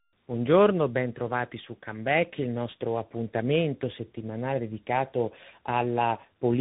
Buongiorno, ben trovati su Comeback, il nostro appuntamento settimanale dedicato alla